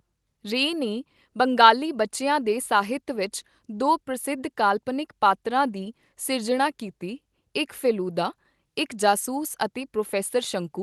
ਰੇ ਨੇ ਬੰਗਾਲੀ ਬੱਚਿਆਂ ਦੇ ਸਾਹਿਤ ਵਿੱਚ ਦੋ ਪ੍ਰਸਿੱਧ ਕਾਲਪਨਿਕ ਪਾਤਰਾਂ ਦੀ ਸਿਰਜਣਾ ਕੀਤੀ ਇੱਕ ਫੇਲੂਦਾ, ਇੱਕ ਜਾਸੂਸ ਅਤੇ ਪ੍ਰੋਫੈਸਰ ਸ਼ੰਕੂ,